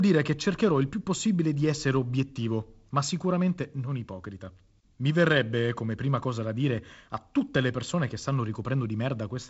dire che cercherò il più possibile di essere obiettivo, ma sicuramente non ipocrita. Mi verrebbe, come prima cosa da dire a tutte le persone che stanno ricoprendo di merda questa